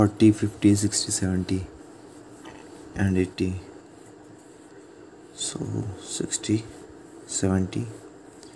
40 50 60 70 and 80 so 60 70